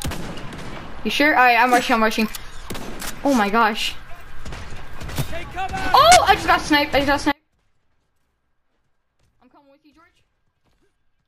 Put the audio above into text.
You sure? Alright, I'm rushing, I'm rushing. Oh my gosh. Oh, I just got sniped, I just got sniped.